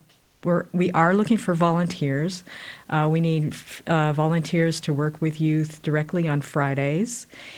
we're, we are looking for volunteers. Uh, we need uh, volunteers to work with youth directly on Fridays.